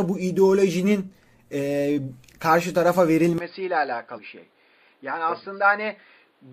bu ideolojinin e, karşı tarafa verilmesiyle alakalı bir şey. Yani aslında hani